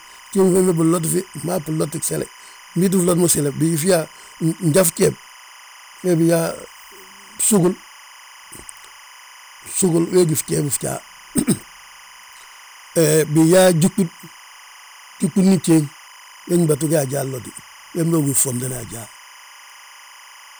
fjéeŋ fembe binloti fi. Fmaa binlotti gsele, bii tti floti mo gsele bifiyaa, njan fjeb fee biyaa bsugul. Bsugul wee gí fjebu fjaa, he biyaa júɓud, júɓudni bjéeŋ ge gdúbatu ge ajaa nloti. Wembe wi gí, ffomtena ajaa,